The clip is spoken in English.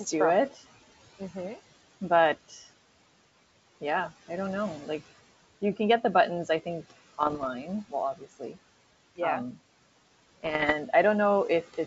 do from. it. Mm-hmm. But yeah, I don't know. Like you can get the buttons, I think, online. Well, obviously. Yeah. Um, and I don't know if